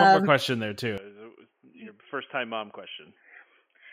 one more um, question there too. Is your first time mom question?